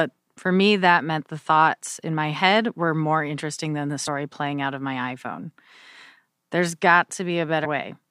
but for me, that meant the thoughts in my head were more interesting than the story playing out of my iPhone. There's got to be a better way,